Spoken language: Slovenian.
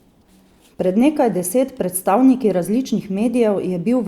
Pred nekaj deset predstavniki različnih medijev je bil